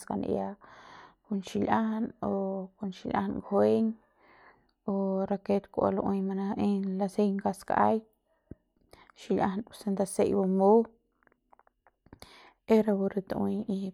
skan'ia kon xil'iajan o kon xil'iajan nguejeiñ o rake kua lu'ui manaeiñ laseiñ kauk ska'aik xil'iajan puse ndasei bamu e rapu re tu'ui y